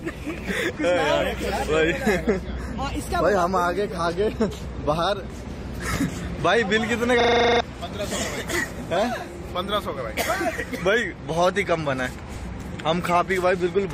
इसका भाई हम आगे खा गए बाहर भाई बिल कितने का पंद्रह सौ का भाई भाई बहुत ही कम बना है हम खा पी भाई बिल्कुल